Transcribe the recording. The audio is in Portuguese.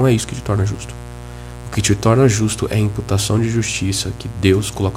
é isso que te torna justo. O que te torna justo é a imputação de justiça que Deus coloca